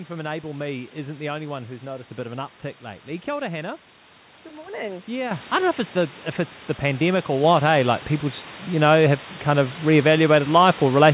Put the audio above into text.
from Enable Me isn't the only one who's noticed a bit of an uptick lately. Kia ora, Hannah. Good morning. Yeah, I don't know if it's the if it's the pandemic or what. Hey, like people just you know have kind of reevaluated life or